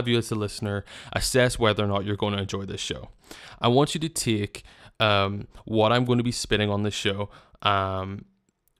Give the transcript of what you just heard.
you as a listener assess whether or not you're going to enjoy this show. I want you to take um, what I'm going to be spinning on this show, um,